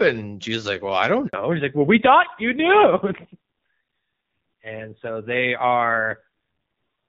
happen?" Jesus like, "Well, I don't know." And he's like, "Well, we thought you knew." and so they are